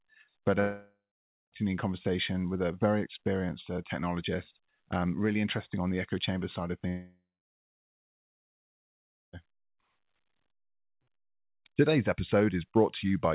But enlightening conversation with a very experienced uh, technologist. Um, really interesting on the echo chamber side of things to. Today's episode is brought to you by